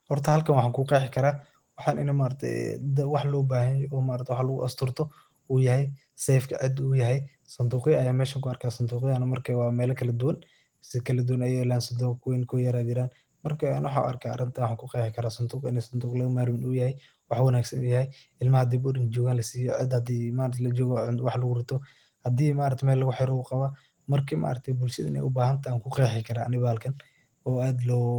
Horta halkan waxa ku qexi karaa waxan inu yahay wax lo bahan yahay oo wax lagu asturto u yahay, safeta cida u yahay, sandugya ayan mesha kuarka . Sandugyahana marka wa melo kala duwan kuweyn ba jira ku yar ba jira ,waxan ku qexi karaa ini sanduqa u yahay mid aan laga ,marmi karin wax wanagsan u yahay ,cilma hadey boarding jogan lasiyo ,cida hadi malinki lajogo wax lagu rito hadi maaragte wax lagurito u qawan marka maaragte ani bulshada iney u bahan tahay ayan kuqexi karaa oo aad